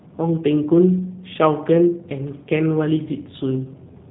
Ong Teng Koon Can and Kanwaljit Soin